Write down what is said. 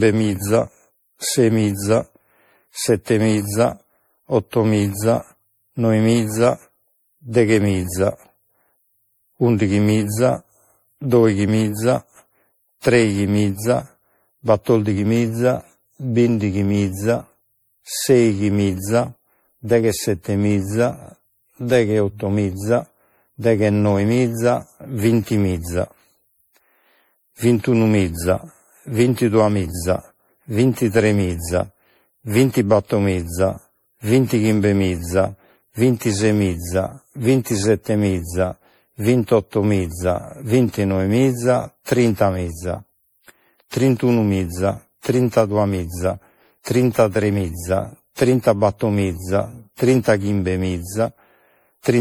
chimbemiza semiza settemiza ottomiza noemiza deghemiza undighimiza doighimiza treighimiza battordighimiza bindighimiza seighimiza deghesettemiza degheottomiza deghenoemiza vintimiza vintunumiza vintiduamiza vintitremiza vintibattomiza vintighimbemiza vintisemiza vintisettemiza vintottomiza vintinoemiza trintamiza trintunumiza trintaduamiza trintatremiza trintabattomiza trintachimbemiza